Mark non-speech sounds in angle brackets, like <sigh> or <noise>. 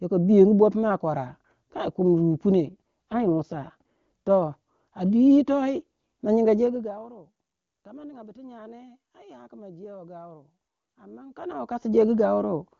yoko biyagu bopuma kwara kai kumi <unintelligible> ain wusa. Toh a dwi yitoi ma nyinga jegu gauru, kama ninga bu ti nya ne, ai ya ku ma je gauru, anda kanawe kasi jegu gauru